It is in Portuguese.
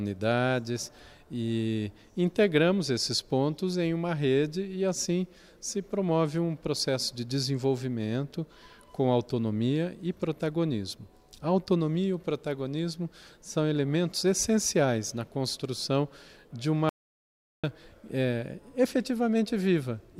comunidades e integramos esses pontos em uma rede e assim se promove um processo de desenvolvimento com autonomia e protagonismo. A autonomia e o protagonismo são elementos essenciais na construção de uma é, efetivamente viva e